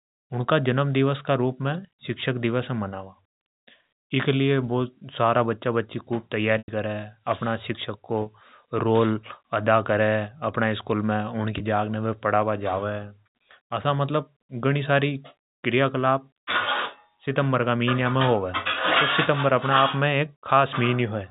उनका जन्म दिवस का रूप मे अपण शिक्षक दिवस मनावा। इके लिये सब तैयारी करे अपना शिक्षक की जाग ने पडाबा जावे। असा मतलब घ णी सारी क्रिया कलाप सितमबर का मिन्या मे होवे तो सितमबर को मिन्यो अपने आप मे खास है।